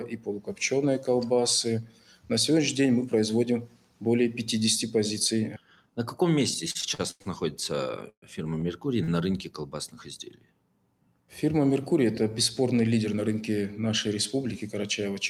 и полукопченые колбасы. На сегодняшний день мы производим более 50 позиций. На каком месте сейчас находится фирма «Меркурий» на рынке колбасных изделий? Фирма «Меркурий» – это бесспорный лидер на рынке нашей республики